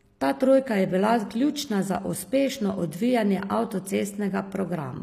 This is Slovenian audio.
Ta trojka je bila ključna za uspešno odvijanje avtocestnega programa.